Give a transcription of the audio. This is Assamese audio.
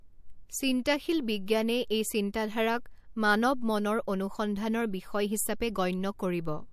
চিন্তাশীল বিজ্ঞানে এই চিন্তাধাৰাক মানৱ মনৰ অনুসন্ধানৰ বিষয় হিচাপে গণ্য কৰিব।